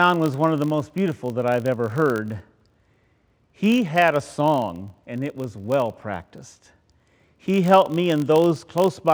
sound was one of the most beautiful that I've ever heard. He had a song, and it was well practiced. He helped me and those close by